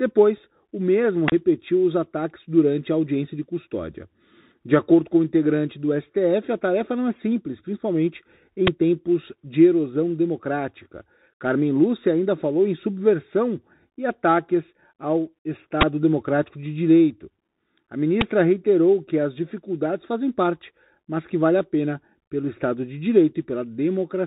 Depois, o mesmo repetiu os ataques durante a audiência de custódia. De acordo com o integrante do STF, a tarefa não é simples, principalmente em tempos de erosão democrática. Carmen Lúcia ainda falou em subversão e ataques ao Estado Democrático de Direito. A ministra reiterou que as dificuldades fazem parte, mas que vale a pena pelo Estado de Direito e pela democracia.